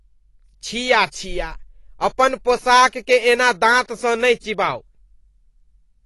छिया छिया, अपन पोशाककेँ एना दाँतसँ नहि चिबाउ।